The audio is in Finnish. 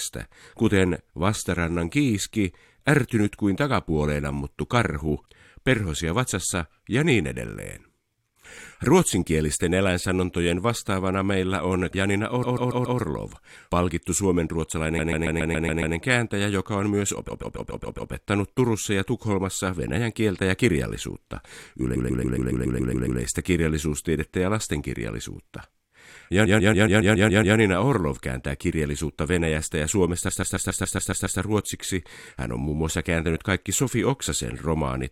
kuten vastarannan kiiski, ärtynyt kuin takapuoleen ammuttu karhu, perhosia vatsassa ja niin edelleen. Ruotsinkielisten eläinsanontojen vastaavana meillä on Janina Orlov, palkittu suomenruotsalainen kääntäjä, joka on myös opettanut Turussa ja Tukholmassa venäjän kieltä ja kirjallisuutta, yleistä kirjallisuustiedettä ja lastenkirjallisuutta. Janina Orlov kääntää kirjallisuutta Venäjästä ja Suomesta ruotsiksi. Hän on muun muassa kääntänyt kaikki Sofi Oksasen romaanit